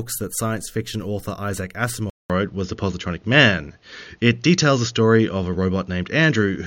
books that science fiction author Isaac Asimov wrote was The Positronic Man. It details the story of a robot named Andrew